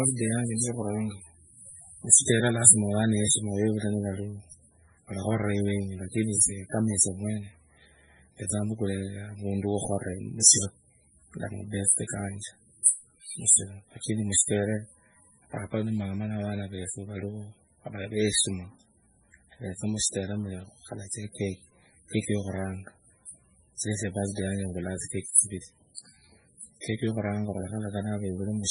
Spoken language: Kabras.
ebisthday yanje shindu shokhwanga mushitere lazima okina heshima vevuri nivariwe olakhwira iwenye lakini kama esieomwene empetsanga nivukule avundu whokhurira mwiro namaposhete kanje mushiro lakini mushitera popani muma navawendaye vanje olaateshima kakhalache ekeka keki yokhuranga sichira esie ebirthday yanje engulanga tsikeki tsivirikeki yokhuranya